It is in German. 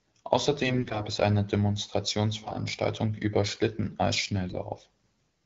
Außerdem gab es eine Demonstrations-Veranstaltung über Schlitten-Eisschnelllauf.